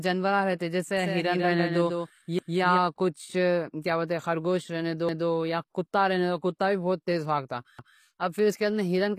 جنورہ رہتے جیسے ہرن، کچھ خرگوش یا کتا، یہ بہت تیز بھاگتے۔ اب پھر اس کے بعد ہرن